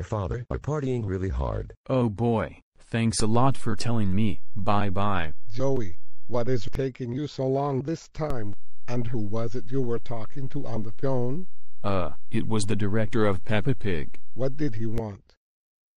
father are partying really hard. Oh boy, thanks a lot for telling me. Bye bye. Joey, what is taking you so long this time? And who was it you were talking to on the phone? Uh, it was the director of Peppa Pig. What did he want?